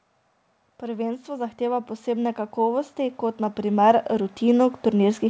Prvenstvo zahteva posebne kakovosti, kot, na primer, rutino turnirskih